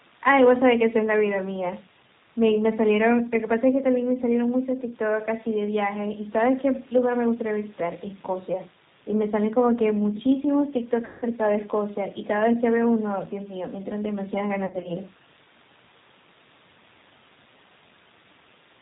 Ay, vos sabés que esa es la vida mía. Me, me salieron, lo que pasa es que también me salieron muchos TikTok así de viaje. ¿Y sabes qué lugar me gustaría visitar? Escocia. Y me salen como que muchísimos TikTok acerca de Escocia. Y cada vez que veo uno, Dios mío, me entran demasiadas ganas de ir.